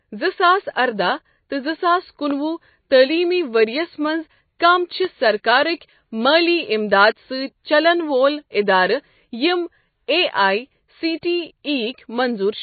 زٕ ساس ارداہ تہ زٕ ساس کُنوُہ تعلیٖمی ورۍ یَس مَنٛز کم چھِ سرکار کہِ مٲلی امداد سٟتؠ چلن وٲلۍ ادارٕ یم A I C T E یٕک منظور